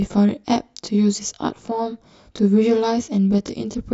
found IT apt to use this art form to visualise and better interpret